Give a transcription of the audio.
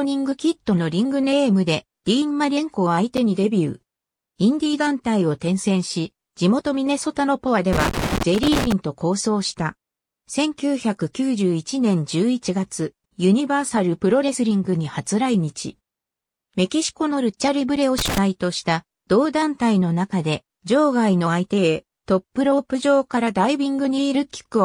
ニングキットのリングネームでディーン・マレンコを相手にデビュー。インディー団体を転戦し、地元ミネソタのポアではジェリーリンと構想した。1991年11月、ユニバーサルプロレスリングに初来日。メキシコのルッチャリブレを主体とした同団体の中で、場外の相手へトップロープ上からダイビングニールキックを